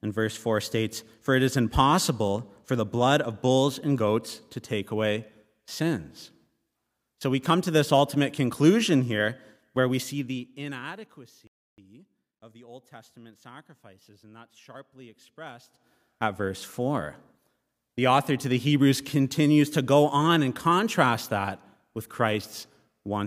And verse 4 states, For it is impossible for the blood of bulls and goats to take away sins. So we come to this ultimate conclusion here where we see the inadequacy of the Old Testament sacrifices, and that's sharply expressed at verse 4. The author to the Hebrews continues to go on and contrast that with Christ's once